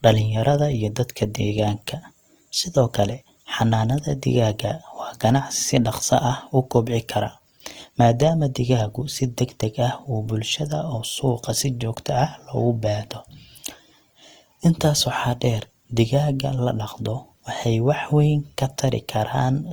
dhallinyarada iyo dadka deegaanka. Sidoo kale, xanaanada digaaga waa ganacsi si dhaqso ah u kobci kara, maadaama digaagu si degdeg ah u bulshada oo suuqa si joogto ah loogu baahdo. Intaas waxaa dheer, digaaga la dhaqdo waxay wax weyn ka tari karaan